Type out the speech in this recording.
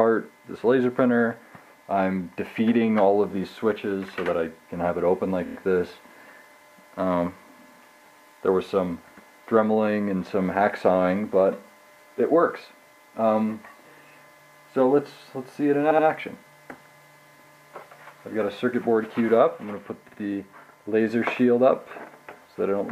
apart this laser printer. I'm defeating all of these switches so that I can have it open like this. Um, there was some dremeling and some hacksawing, but it works. Um, so let's let's see it in action. I've got a circuit board queued up. I'm going to put the laser shield up so that I don't